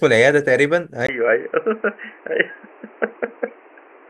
العيادة تقريبا ايوه ايوه أيوة.